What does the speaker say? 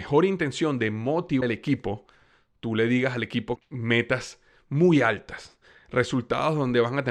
mejor intención de motivar al equipo, tú le digas al equipo metas muy altas resultados donde van a